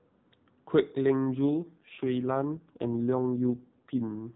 Kwek Leng Joo Shui Lan and Leong Yoon Pin